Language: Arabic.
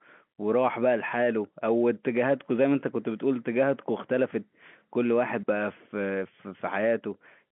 وراح بقى لحاله او اتجاهاتكم زي ما انت كنت بتقول اتجاهاتكم اختلفت كل واحد بقى في في, في حياته